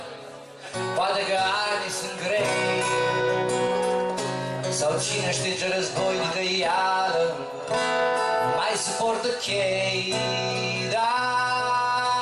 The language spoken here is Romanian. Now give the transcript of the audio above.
Poate că anii sunt grei sau cine știe șterge războinică iară Nu mai suportă chei, da